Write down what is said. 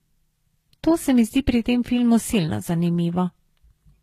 To se mi zdi pri tem filmu silno zanimivo.